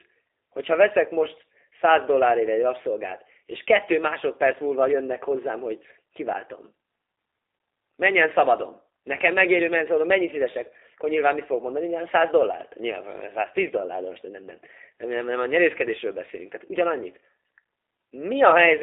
Hogyha veszek most 100 dollárért egy rabszolgát, és kettő másodperc múlva jönnek hozzám, hogy kiváltom. Menjen szabadon. Nekem megérő menjen szabadon. Szóval mennyit fizesek? Akkor nyilván mit fog mondani? Nyilván 100 dollárt. Nyilván 110 dollár, de most nem, nem, nem, nem, nem a nyerészkedésről beszélünk. Tehát ugyanannyit. Mi a helyzet,